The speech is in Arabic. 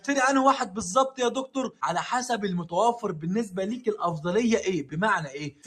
اشتري انا واحد بالظبط يا دكتور على حسب المتوفر بالنسبه ليك الافضليه ايه بمعنى ايه